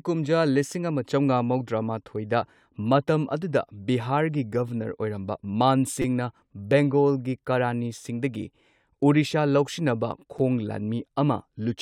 ꯀꯨꯝꯖꯥ ꯂꯤꯁꯤꯡ ꯑꯃ ꯆꯝꯉꯥ ꯃꯧꯗ꯭ꯔꯥ ꯃꯥꯊꯣꯏꯗ ꯃꯇꯝ ꯑꯗꯨꯗ ꯕꯤꯍꯥꯔꯒꯤ ꯒꯚꯔꯅꯔ ꯑꯣꯏꯔꯝꯕ ꯃꯥꯟ ꯁꯤꯡꯍꯅ ꯕꯦꯡꯒꯣꯜꯒꯤ ꯀꯔꯔꯥꯅꯤꯁꯤꯡꯗꯒꯤ ꯑꯣꯔꯤꯁꯥ ꯂꯧꯁꯤꯟꯅꯕ ꯈꯣꯡ ꯂꯥꯟꯃꯤ ꯑꯃ